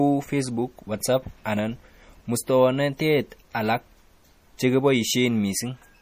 Facebook, WhatsApp, anan muswonotet alak chekoboishe mising